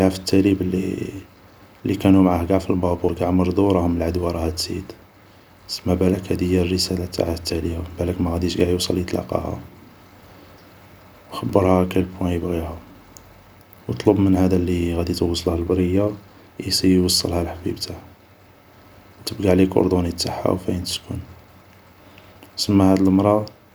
بلي لي كانو معاه في البابور قاع مرضو و بلي العدوا راها تزيد، سما بالاك هادي هي الرسالة تاعه التالية ، بلاك ماغاديش قاع يوصل يتلاقاها ، و خبرها اكال بوان يبغيها ، و طلب من هادا الي غادي توصله لبرية ياسييي يوصلها لحبيبته ، كتب قاع لي كوردوني تاعها و فاين تسكن ، سما هاد المرا